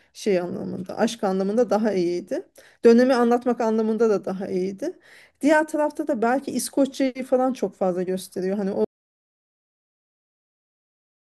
şey anlamında aşk anlamında daha iyiydi dönemi anlatmak anlamında da daha iyiydi diğer tarafta da belki İskoçya'yı falan çok fazla gösteriyor hani o